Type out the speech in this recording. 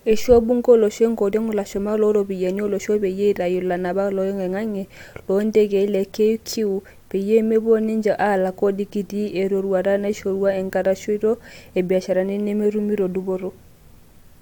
Eishoo bunge olosho enkoriong Lashumak looropiyiani olosho peyie eitayu lanapak loloingange loo ntekei le KQ peyie mepuo ninje aalak kodi kitii erotuata naishorua enkitashoito o biasharani nemetumito dupoto.